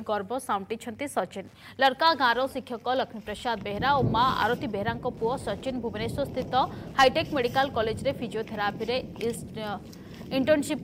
गर्व साउंटी सचिन लड़का गांव शिक्षक लक्ष्मी प्रसाद बेहरा और माँ आरती बेहरा पुओ सचिन भुवनेश्वर स्थित hi-tech medical college physiotherapy internship